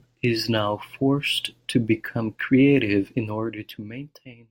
is now forced to become creative in order to maintain